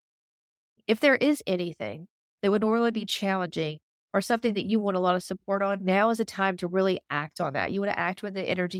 have. If there is anything that would normally be challenging or something that you want a lot of support on, now is a time to really act on that. You want to act when the energy